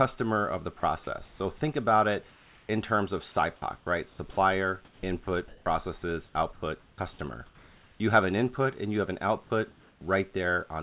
customer of the process. So think about it in terms of SIPOC, right? Supplier, input, processes, output, customer. You have an input and you have an output right there on